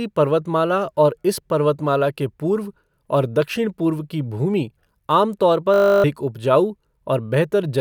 पर्वतमाला और इस पर्वतमाला के पूर्व और दक्षिण पूर्व की भूमि आम तौर पर अधिक उपजाऊ और बेहतर